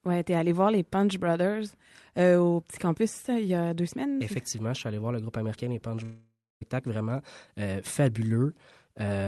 Ouais, t'es allé voir les Punch Brothers euh, au petit campus il y a deux semaines. Effectivement, je suis allé voir le groupe américain Les Punch spectacle vraiment fabuleux,